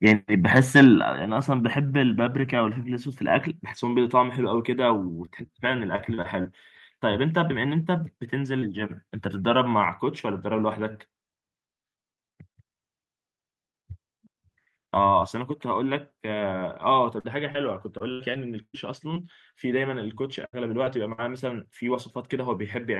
يعني بحس ال... انا اصلا بحب البابريكا والفلفل الاسود في الاكل بحسهم بيدوا طعم حلو قوي كده وتحس فعلا إن الاكل بقى حلو طيب انت بما ان انت بتنزل الجيم انت بتتدرب مع كوتش ولا بتتدرب لوحدك اه اصل انا كنت هقول لك اه آه، طب دي حاجه حلوه كنت هقول لك يعني ان الكوتش اصلا في دايما الكوتش اغلب الوقت بيبقى معاه مثلا في وصفات كده هو بيحب